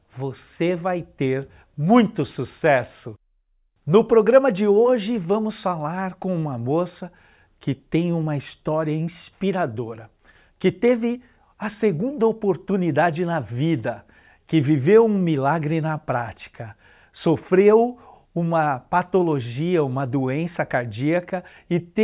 você vai ter muito sucesso. No programa de hoje vamos falar com uma moça que tem uma história inspiradora, que teve a segunda oportunidade na vida, que viveu um milagre na prática, sofreu uma patologia, uma doença cardíaca e